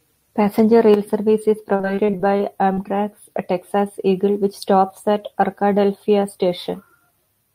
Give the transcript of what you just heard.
Passenger rail service is provided by Amtrak's Texas Eagle, which stops at Arkadelphia station.